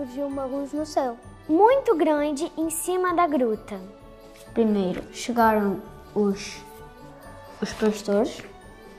surgiu uma luz no céu, muito grande em cima da gruta. Primeiro chegaram os, os pastores,